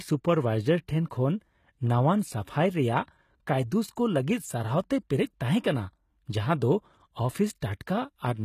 supervisor ᱴᱷᱮᱱ ᱠᱷᱚᱱ ᱱᱟᱣᱟᱱ ᱥᱟᱯᱷᱟᱭ ᱨᱮᱭᱟᱜ ᱠᱟᱭᱫᱩᱥ ᱠᱚ ᱞᱟᱹᱜᱤᱫ ᱥᱟᱨᱦᱟᱣ ᱛᱮ ᱯᱮᱨᱮᱡ ᱛᱟᱦᱮᱸ ᱠᱟᱱᱟ ᱡᱟᱸᱡᱟᱫᱚ ᱟᱯᱷᱤᱥ ᱴᱟᱴᱠᱟ ᱟᱨ